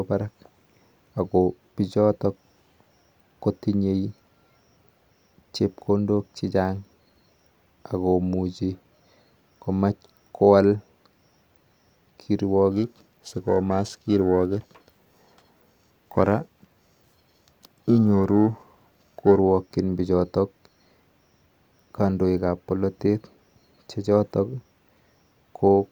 komas kirwageet kora inyoruu korwakchiin ppiik akolee